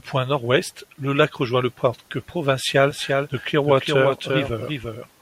point nord-ouest, le lac rejoint le parc provincial de Clearwater River.